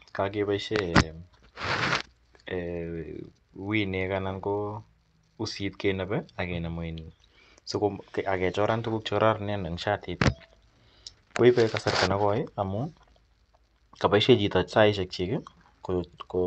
kakepaishe winek anan ko usit kenape ak kechoran tuguk che kararanen eng' shatit ko ite kasarta ne koi amu kapaishe chito saishekchik